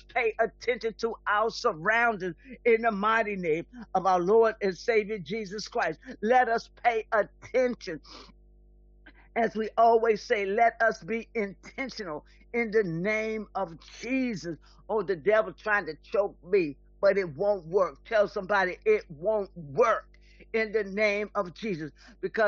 pay attention to our surroundings in the mighty name of our Lord and Savior Jesus Christ. Let us pay attention as we always say, let us be intentional in the name of Jesus. Oh, the devil trying to choke me, but it won't work. Tell somebody it won't work in the name of Jesus because